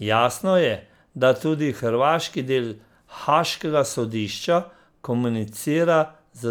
Jasno je, da tudi hrvaški del haaškega sodišča komunicira z